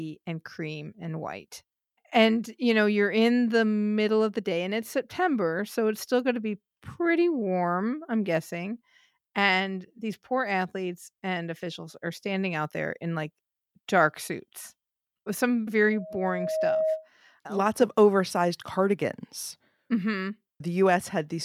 and cream and white. And you know, you're in the middle of the day and it's September, so it's still going to be pretty warm, I'm guessing. And these poor athletes and officials are standing out there in like dark suits with some very boring stuff. Oh. lots of oversized cardigans. Mm-hmm. The U.S. had these